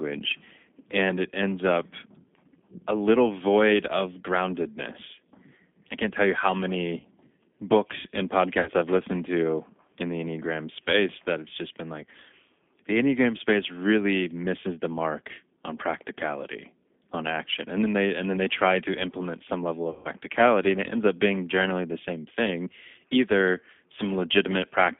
language, and it ends up a little void of groundedness. I can't tell you how many books and podcasts I've listened to in the Enneagram space that it's just been like the Enneagram space really misses the mark on practicality, on action. And then they and then they try to implement some level of practicality and it ends up being generally the same thing, either some legitimate